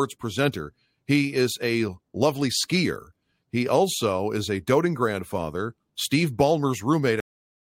presenter, he is a lovely skier. He also is a doting grandfather, Steve Ballmer's roommate Harvard,